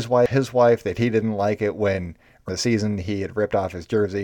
wife his wife that he didn't like it when the season he had ripped off his jersey.